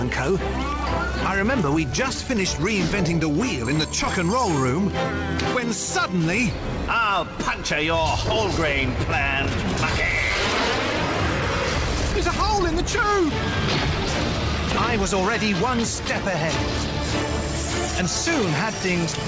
& Co, I remember we just finished reinventing the wheel in the Choc 'N' Roll room when suddenly... I'll puncture your whole grain plan, Mucky. There's a hole in the tube! I was already one step ahead and soon had things